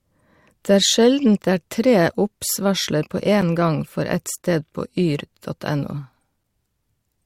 Det er sjeldent det er tre obs-varsler på én gang for ett sted på yr .no.